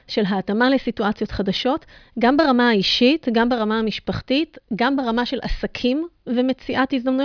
של ההתאמה לסיטואציות חדשות, גם ברמה האישית, גם ברמה המשפחתית, גם ברמה של עסקים ומציאת הזדמנויות